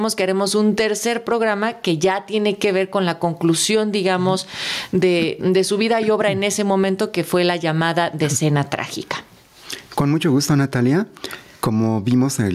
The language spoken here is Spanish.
que haremos un tercer programa que ya tiene que ver con la conclusión, digamos, de, su vida y obra en ese momento que fue la llamada Decena Trágica. Con mucho gusto, Natalia. Como vimos